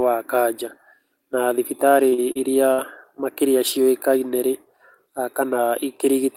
wa kanja. Na thibitarĩ irĩa makĩria ciũĩkaine rĩ, kana ikĩrigitaga